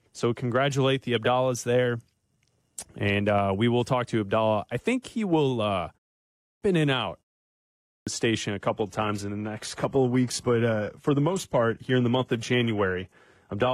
So congratulate the Abdallahs there, and uh, we will talk to Abdallah. I think he will uh, in and out the station a couple of times in the next couple of weeks, but uh, for the most part, here in the month of January, Abdallah